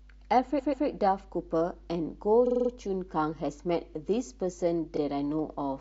Alfred Duff Cooper and Goh Choon Kang has met this person that I know of